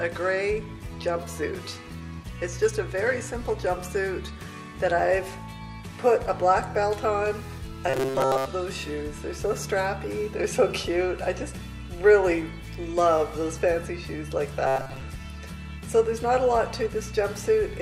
a gray jumpsuit. It's just a very simple jumpsuit that I've put a black belt on. I love those shoes. They're so strappy, they're so cute. I just really love those fancy shoes like that. So there's not a lot to this jumpsuit.